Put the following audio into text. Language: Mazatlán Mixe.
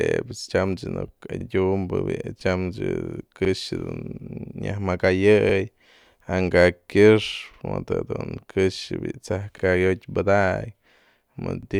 tyam nuk nadyumbë bi'i tyamby këxë nyëj makayëy anka'ak kyëxpë mëdë dun këxë tsaj'ka'ak jiotyë pada'akë mët